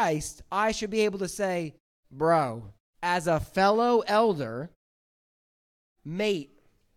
Christ, I should be able to say, bro, as a fellow elder, mate,